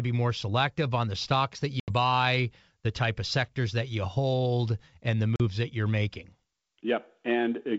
be more selective on the stocks that you buy, the type of sectors that you hold, and the moves that you're making. Yep, and